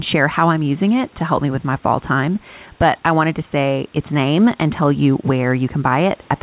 share how I'm using it to help me with my fall time, but I wanted to say its name and tell you where you can buy it at